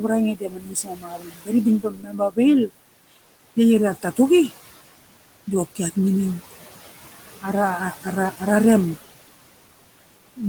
navar ange di ama nangis om ama qavalam. Va ri bingbam ama veil, ietk i ra ratuqi, diqopki at meaning ara, a-ara rem. Ma